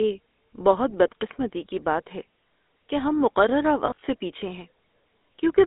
یہ بہت بدقسمتی کی بات ہے کہ ہم مقررہ وقت سے پیچھے ہیں کیونکہ